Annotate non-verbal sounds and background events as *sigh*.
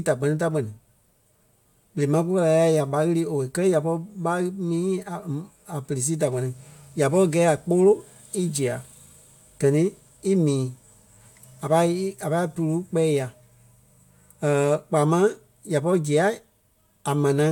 da kpɛni ta kpɛni. Berei máŋ kú kɛ̀ lá ya ɓá ɣili owei kɛlɛ ya pɔri ɓá mii a *hesitation* a pere sii da kpɛni. Ya pɔri gɛi a kpolo í zia. Gɛ ni í mii a pâi í a pâi pulu kpɛ̂ ya. *hesitation* kpaa máŋ ya pɔri zia a manaa